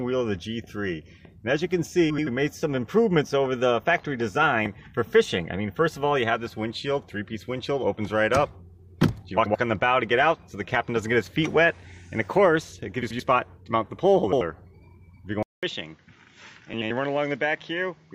wheel of the G3. And as you can see, we made some improvements over the factory design for fishing. I mean, first of all, you have this windshield, three-piece windshield, opens right up. You can walk on the bow to get out so the captain doesn't get his feet wet. And of course, it gives you a spot to mount the pole holder if you're going fishing. And you run along the back here,